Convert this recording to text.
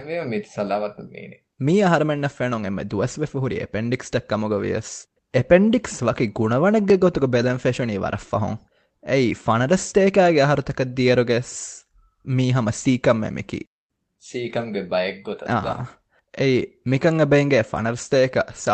මිට සල්ලාවත් මේනේ මේ අහරමෙන්න්න ෆැනොන් එම දුවස්වෙ හුරි පෙන්ඩික්ස් ටක්කමග වියස් එපෙන්ඩික්ස් වගේ ගුණවනග ගොතුක බෙදම් ෆෙෂණී වර පහොන් ඇයි ෆනට ස්ටේකෑගේ අහරතක දියරුගෙස් මී හම සීකම් මෙමකි සීකම්ගේ බයෙක් ගොත ඇයි මිකං බැයින්ගේ ෆනර්ස්ටේක